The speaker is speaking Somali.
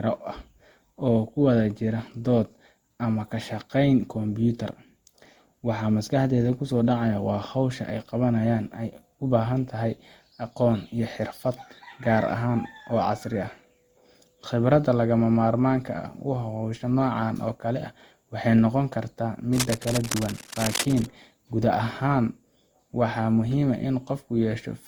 ah oo ku wada jira dood ama ka shaqeynaya kombiyuutar, waxa maskaxdaada ku soo dhacaya in hawsha ay qabanayaan ay u baahan tahay aqoon iyo xirfado gaar ah oo casri ah. Khibradda lagama maarmaanka u ah hawsha noocan oo kale ah waxay noqon kartaa mid kala duwan, laakiin guud ahaan waxaa muhiim ah in qofku yeesho